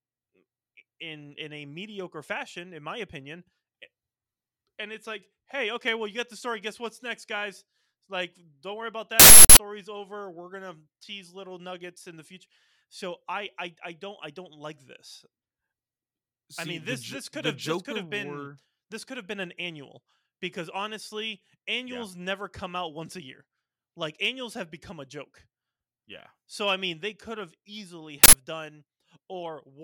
in in a mediocre fashion in my opinion. And it's like, "Hey, okay, well you got the story. Guess what's next, guys?" like, "Don't worry about that. This story's over. We're going to tease little nuggets in the future." So I I I don't I don't like this. See, I mean, this this could have this could have been were this could have been an annual because honestly, annuals yeah. never come out once a year. Like annuals have become a joke. Yeah. So I mean, they could have easily have done or